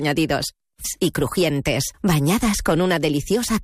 añadidos. Finas y crujientes, bañadas con una deliciosa